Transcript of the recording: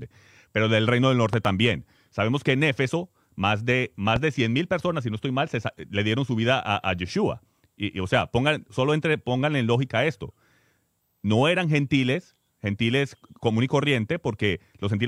Pero del reino del norte también. Sabemos que en Éfeso más de, más de mil personas, si no estoy mal, le dieron su vida a, Yeshua. Y, o sea, pongan, solo entre, pongan en lógica esto. No eran gentiles, gentiles común y corriente, porque los gentiles